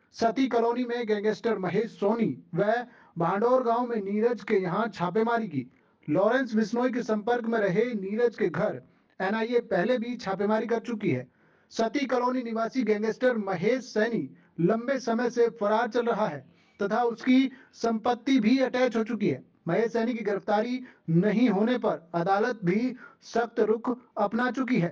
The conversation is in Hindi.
सती कॉलोनी में गैंगस्टर महेश सोनी व भांडोर गांव में नीरज के यहां छापेमारी की लॉरेंस बिश्नोई के संपर्क में रहे नीरज के घर एनआईए पहले भी छापेमारी कर चुकी है सती कॉलोनी निवासी गैंगस्टर महेश सैनी लंबे समय से फरार चल रहा है तथा उसकी संपत्ति भी अटैच हो चुकी है महेश सैनी की गिरफ्तारी नहीं होने पर अदालत भी सख्त रुख अपना चुकी है